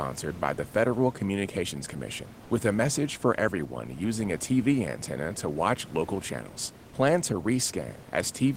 sponsored by the Federal Communications Commission with a message for everyone using a TV antenna to watch local channels. Plan to rescan as TV